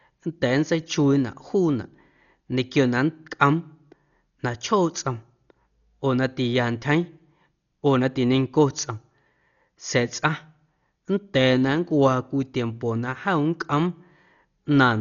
nnda̱a̱ nntseichuiiꞌnaꞌ juunaꞌ ñequio na nncꞌoom na chjooꞌ tsꞌoom oo na tiya ntyjeeⁿ oo na tiñenco tsꞌoom saa̱ tsꞌaⁿ nnda̱a̱ na nncuaa cwii tiempo na jom nncꞌoom na